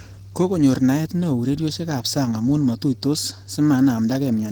Kokonyor naet neo ureriosiekab sang amu matuitos simenamndake mnyondo